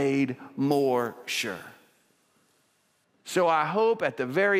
made more sure. So I hope at the very